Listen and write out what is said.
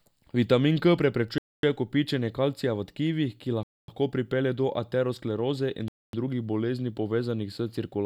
Vitamin K preprečuje kopičenje kalcija v tkivih, ki lahko pripelje do ateroskleroze in drugih bolezni povezanih s